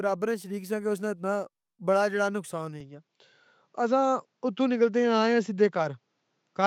برابر نہ شریک ساں کہ اُسنا اِتنا بڑا جیڑا نقصان ہوئی گیا۔ اساں اتھوں نکلتے آئے آں سدّے گھار، گھار